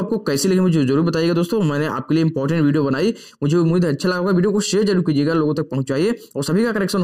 आपको कैसे लगे मुझे जरूर बताइएगा दोस्तों मैंने आपके लिए इंपॉर्टेंट वीडियो बनाई मुझे उम्मीद अच्छा लगा वीडियो को शेयर जरूर कीजिएगा लोगों तक पहुंचाइए और सभी का करेक्शन